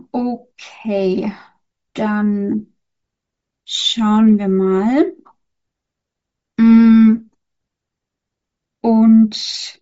Okay, dann schauen wir mal. Mm, Und